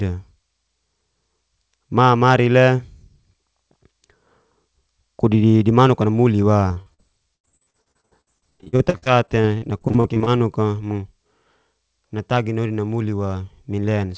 ma mari le kodi di manuk'a namuli'i wa, i'otak sa'te nakomak'i manuk'a mu natagi nodi namuli wa minlen